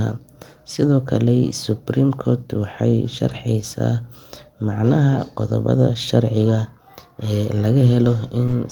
Sidoo kale, Supreme Court waxay sharxeysaa macnaha qodobbada sharciga ee laga yaabo in